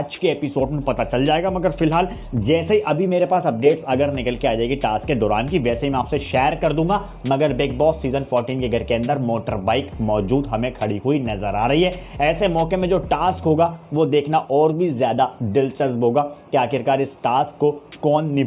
के एपिसोड में पता चल जाएगा मगर फिलहाल जैसे ही अभी मेरे पास अपडेट्स अगर निकल के आ जाएगी टास्क के दौरान की वैसे ही मैं आपसे शेयर कर दूंगा मगर बिग बॉस सीजन फोर्टीन के घर के अंदर मोटर बाइक मौजूद हमें खड़ी हुई नजर आ रही है ऐसे मौके में जो टास्क होगा वो देखना और भी ज़्यादा दिलचस्प होगा कि आखिरकार इस टास्क को कौन